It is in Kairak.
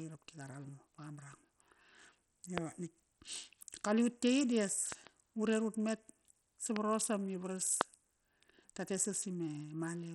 di qopki qa ral ngo ba qa mar ango. Yo nitk Kaliut yai dias urer ut met savaros amivaras tatesas ime male,